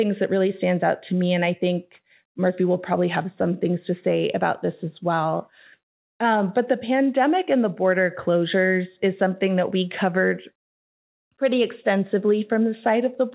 things that really stands out to me, and I think Murphy will probably have some things to say about this as well. Um, but the pandemic and the border closures is something that we covered pretty extensively from the side of the